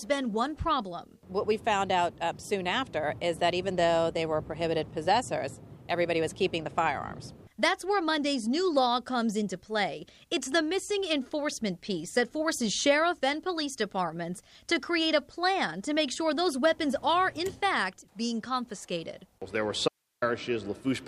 been one problem. What we found out uh, soon after is that even though they were prohibited possessors, everybody was keeping the firearms. That's where Monday's new law comes into play. It's the missing enforcement piece that forces sheriff and police departments to create a plan to make sure those weapons are, in fact, being confiscated. There were some parishes, Lafourche